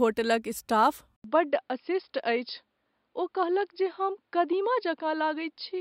होटलक स्टाफ बड्ड अशिष्ट अछि। ओ कहलक जे हम कदीमा जकाँ लगैत छी।